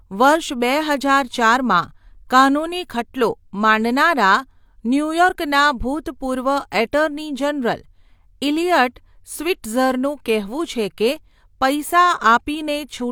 વર્ષ બે હજાર ચાર માં, કાનૂની ખટલો, માંડનારા, ન્યૂયોર્કના ભૂતપૂર્વ એટર્ની જનરલ, ઇલિયટ સ્વિટ્ઝરનું કહેવું છે કે, પૈસા આપીને,